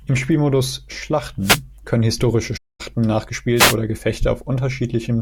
Im Spielmodus „Schlachten“ können historische Schlachten nachgespielt oder Gefechte auf unterschiedlichem